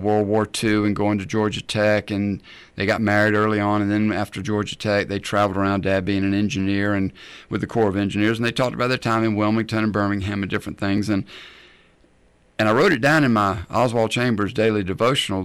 World War II and going to Georgia Tech. And they got married early on. And then after Georgia Tech, they traveled around, dad being an engineer and with the Corps of Engineers. And they talked about their time in Wilmington and Birmingham and different things. And and I wrote it down in my Oswald Chambers daily devotional